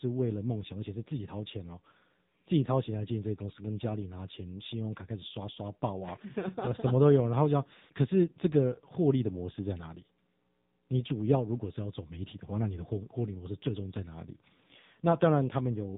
是为了梦想，而且是自己掏钱哦。自己掏钱来经营这个公司，跟家里拿钱，信用卡开始刷刷爆啊，什么都有。然后就，可是这个获利的模式在哪里？你主要如果是要走媒体的话，那你的获获利模式最终在哪里？那当然，他们有